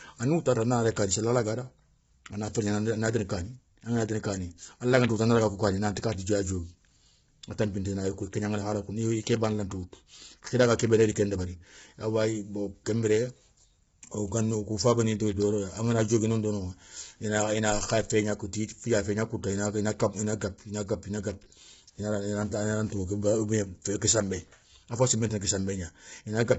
a na woutouwata anda na daga, kani séla la gada. Ana féré gna ana déné kani, angana déni kani, alaganta woutou a na daga ko kani, nanti kati dé a diogui, a tanpinté gnani ay kegnan alhala, i ké bané ranta woutou, khi raga kébéda i da ken débéri. Awayi bon ken biré gani wo kou fabani wada wori angana diogui non donoŋa, ina ina khar féyé gna koutou yit yafé gna koutouta ina kanbou, ina gapi, ina gapi, ina gapi ina rga ina ra ntougo ké, oubine féyé gassambé, a fo senbenté gassambé gna ina gapi